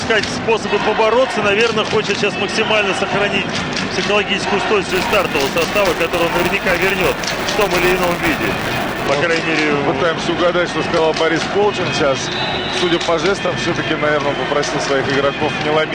поискать способы побороться, наверное, хочет сейчас максимально сохранить психологическую устойчивость стартового состава, который он наверняка вернет в том или ином виде. По ну, крайней мере... Пытаемся угадать, что сказал Борис Колчин сейчас. Судя по жестам, все-таки, наверное, попросил своих игроков не ломиться